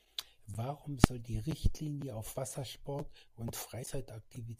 Warum soll die Richtlinie auf Wassersport und Freizeitaktivitäten